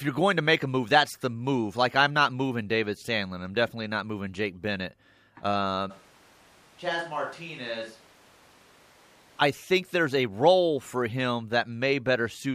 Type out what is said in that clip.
you're going to make a move, that's the move. Like, I'm not moving David Sandlin. I'm definitely not moving Jake Bennett. Um, Chaz Martinez, I think there's a role for him that may better suit